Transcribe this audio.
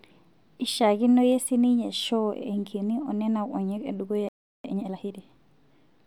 Eishakenoyie sininye Shaw enkiini onena onyek edukuya enye Lahiri.